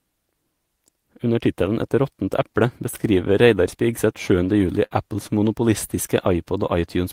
Under tittelen "Et råttent eple" beskriver Reidar Spigseth 7. juli Apples monopolistiske iPod- og